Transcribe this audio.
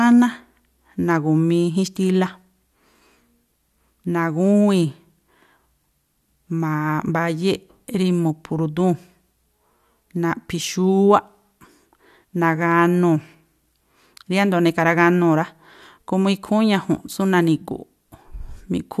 xmáná nagu̱mii ijín xtílá, na̱gúwíi̱n, mbayéꞌ rí mu̱phu̱ ru̱dúu̱n, naꞌphi̱ xúwáꞌ, naganuu̱, riándo̱ ne̱ka̱ raganuu̱ rá, komo ikhúún ñaju̱nꞌ tsú nani̱gu̱ꞌ mi̱ꞌkhuu